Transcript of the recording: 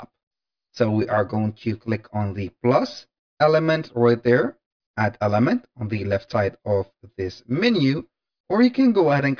So we are going to click on the plus element right there, add element on the left side of this menu, or you can go ahead and